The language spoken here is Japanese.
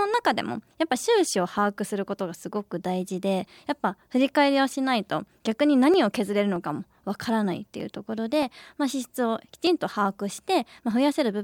中でもやっぱ収支を把握することがすごく大事で、やっぱ振り返りをしないと逆に何を削れるのかもわからないっていうところで、まあ、支出をきちんと把握して、まあ、増やせる部